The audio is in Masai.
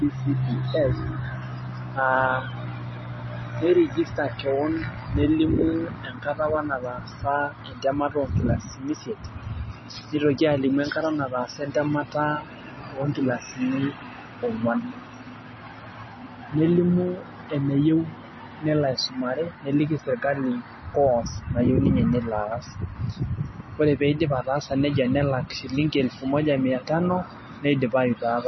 aa nei register kewon nelimu enkata apa nataasa entemata oo nkilasini isiet, nitoki alimu enkata nataasa entemata oonkilasini onguan. nelimu eneyieu nelo aisumare, neliki sirkali course nayieu ninye nelo aas. ore pee eidip ataasa nejia nelak shilingi elfu moja mia tano neidipayu taa